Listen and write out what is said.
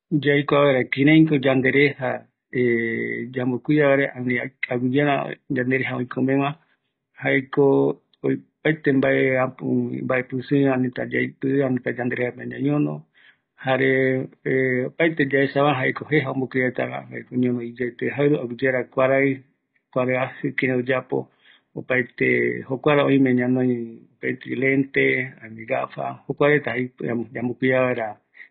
naguiyara kurai, yanderejaka oime yaiporu nvaera tejaɨru juu va, jare tejaɨru omborɨ vaera yandereja lente, mbaetï yayuvanga